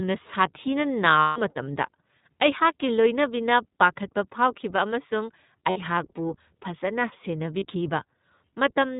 ꯁꯥꯊꯤꯅ ꯅꯥꯕ ꯃꯇꯝꯗ ꯑꯩꯍꯥꯛꯀꯤ ꯂꯣꯏꯅꯕꯤꯅ ꯄꯥꯈꯠꯄ ꯐꯥꯎꯈꯤꯕ ꯑꯃꯁꯨꯡ ꯑꯩꯍꯥꯛꯄꯨ ꯐꯖꯅ ꯁꯦꯟꯅꯕꯤꯈꯤꯕ ꯃꯇꯝꯗ